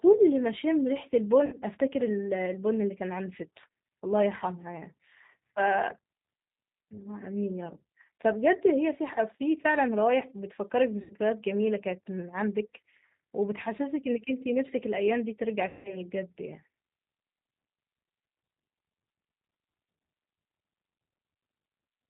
فكل ما اشم ريحه البن افتكر ال- البن اللي كان عند ست الله يرحمها يعني امين يا رب فبجد هي في ح- في فعلا روايح بتفكرك بذكريات جميله كانت من عندك وبتحسسك انك انتي نفسك الايام دي ترجع بجد يعني